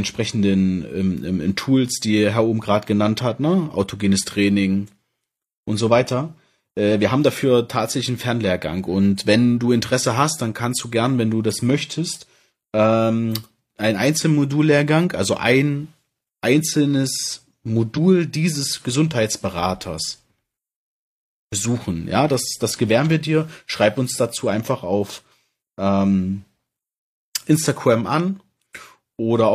entsprechenden ähm, ähm Tools, die Herr oben gerade genannt hat, ne? autogenes Training und so weiter, äh, wir haben dafür tatsächlich einen Fernlehrgang. Und wenn du Interesse hast, dann kannst du gern, wenn du das möchtest, ähm, ein Einzelmodullehrgang, also ein einzelnes Modul dieses Gesundheitsberaters besuchen. Ja, das, das gewähren wir dir. Schreib uns dazu einfach auf ähm, Instagram an oder auf